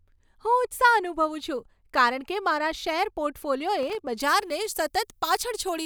હું ઉત્સાહ અનુભવું છું, કારણ કે મારા શેર પોર્ટફોલિયોએ બજારને સતત પાછળ છોડી